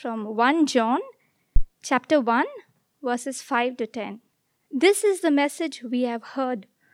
from 1 John, chapter 1, verses 5 to 10. This is the message we have heard